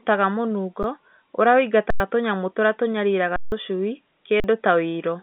irutaga mũnungo ũrĩa ũingataga tũnyamũ tũrĩa tũnyariraga tũcui kĩndũ ta ũiro.